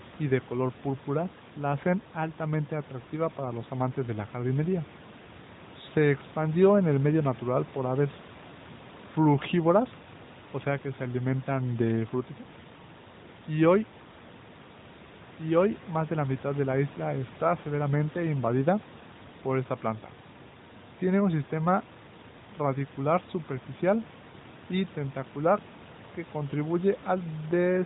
y de color púrpura la hacen altamente atractiva para los amantes de la jardinería se expandió en el medio natural por aves frugívoras, o sea que se alimentan de frutitas. Y hoy, y hoy más de la mitad de la isla está severamente invadida por esta planta. Tiene un sistema radicular superficial y tentacular que contribuye al